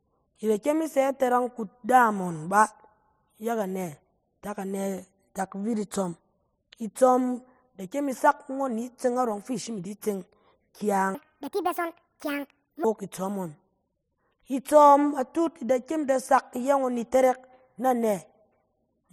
I da kyem i sɛ itarang kudaam ngɔn bá, yak anɛ?, yak anɛ tak vit itsɔm. Itsɔm da kyem i sak ngɔn ni tseng narɔ yɔng fi ngɔn shim ni tseng kyang, da ti bɛ ngɔn kyang, mok itsɔm ngɔn. Itsɔm atut, i da kyem i da sak iyɛ ngɔn ni tɛrɛk, nanɛ?